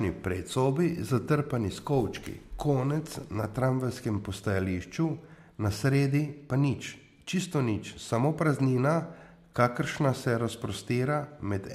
predsobi, zatrpani s kovčki, konec na tramvajskem postajališču, na sredi pa nič, čisto nič, samo praznina, kakršna se razprostira med